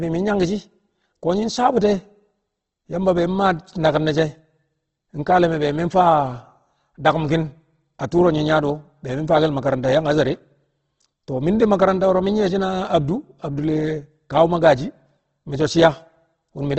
ni̱bi̱ mi̱ nyanki̱ shi̱ ko̱ nyi̱ sabu̱tɪ e̱ Yamba be mmaa naki̱n ne̱ she̱ nkale me̱ be mi̱ faa daku̱mki̱n a tu̱ro nyi̱ yaa do̱ be mi̱ faake̱l makaranta yang Azare to̱o̱ mi̱ de makaranta wo̱ro̱ mi̱ nyi̱ye̱ shi̱ na Abdu Abdul le̱ kawo Magaji mi̱ so̱ shi̱ yaa wo̱m mi̱